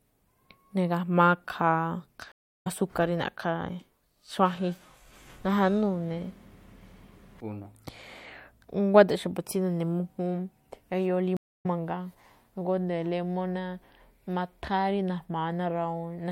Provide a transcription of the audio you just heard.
ne̱ ga̱jma̱á ikhaa asúka̱r rí na̱ꞌkha̱ xuajen. najanúu̱n ne̱. nguáꞌda̱ꞌ xa̱bo̱ tsí nune̱ mújúún, iyoo lemón mangaa, nagódee̱ lemón ná matháá rí najma̱a̱ ná rawuun